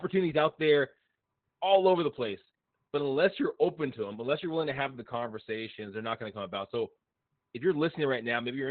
opportunities out there all over the place, but unless you're open to them, unless you're willing to have the conversations, they're not going to come about. So, if you're listening right now, maybe you're